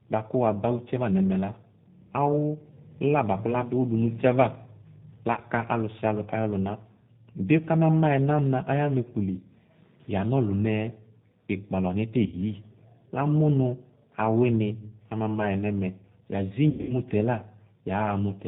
bʋakʋ waba utiava nɛmɛ la awʋla bʋakʋ ladʋwʋ dʋ nʋtiava aka alʋ sialʋ ayɔlʋna bi eyii lamʋ nʋ aurni amama yɛ nɛmɛ yazinye mʋtɛ la yaxa mʋtɛ